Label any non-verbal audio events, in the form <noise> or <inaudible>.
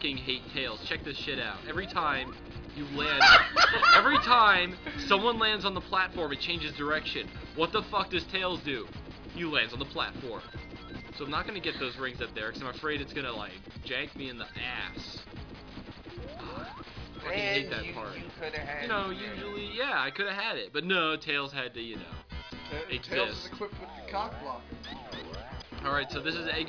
hate tails. Check this shit out. Every time you land, <laughs> every time someone lands on the platform, it changes direction. What the fuck does tails do? You lands on the platform. So I'm not gonna get those rings up there because I'm afraid it's gonna like jank me in the ass. Ah, I hate that you, part. You, you know, it. usually, yeah, I could have had it, but no, Tails had to, you know, exist. Tails is equipped with the cock blocker. Alright, so this is